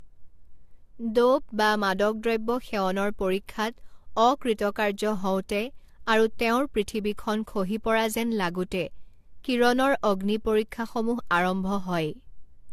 Dope বা মাদক দ্ৰব্য সেৱনৰ পৰীক্ষাত অকৃতকাৰ্য হওঁতে আৰু তেওঁৰ পৃথিৱীখন খহি পৰা যেন লাগোতে কিৰণৰ অগ্নি পৰীক্ষাসমূহ আৰম্ভ হয়।